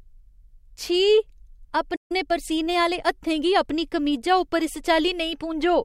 छी। अपने परसीने आह्‌ले हत्थें गी अपनी कमीजा उप्पर इस चाल्ली नेईं पूंझो।